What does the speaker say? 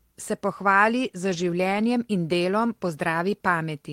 se pohvali z življenjem in delom po zdravi pameti.